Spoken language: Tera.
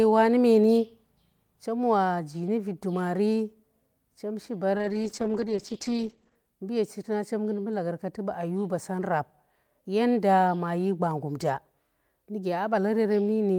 wa nu meeni chem waji nu vid dumari, chem shi barari, chem ngut ye chiti, mbu ye chitina chem ngut mbu lagarkati bu Ayuba san rap yen da mayi gwanggum da nu ge a balar yeren nine,